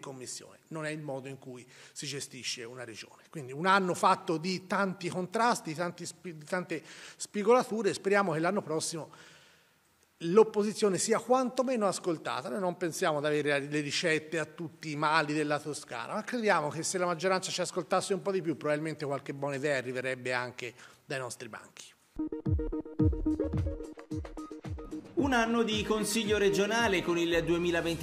commissione. Non è il modo in cui si gestisce una regione. Quindi un anno fatto di tanti contrasti, di tante spigolature, speriamo che l'anno prossimo l'opposizione sia quantomeno ascoltata. Noi non pensiamo ad avere le ricette a tutti i mali della Toscana, ma crediamo che se la maggioranza ci ascoltasse un po' di più, probabilmente qualche buona idea arriverebbe anche dai nostri banchi. Un anno di consiglio regionale con il 2023